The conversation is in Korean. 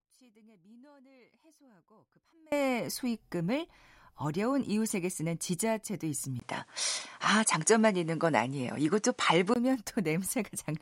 악취 판매 수익금을 어려운 이웃에게 쓰는 지자체도 있습니다. 아, 장점만 있는 건 아니에요. 이것도 밟으면 또 냄새가 장난이